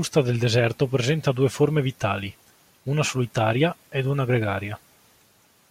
del deserto presenta due forme vitali: una solitaria ed una gregaria.